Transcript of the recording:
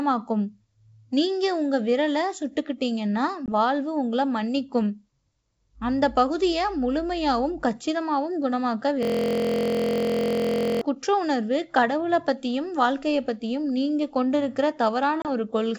குணமாக்கும் நீங்கள் உங்கள் விரலை சுட்டுக்கிட்டீங்கன்னா வாழ்வு உங்களை மன்னிக்கும் அந்த பகுதியை முழுமையாகவும் கச்சிதமாகவும் குணமாக்க குற்ற உணர்வு கடவுளை பற்றியும் வாழ்க்கையை பற்றியும் நீங்கள் கொண்டிருக்கிற தவறான ஒரு கொள்கை